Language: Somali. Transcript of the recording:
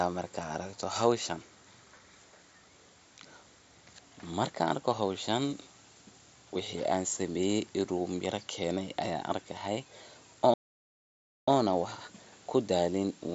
markat aragtoh hooshan, markan arkoh hooshan wixi ansameeye inu Meera keenah arkaahay ano kudalin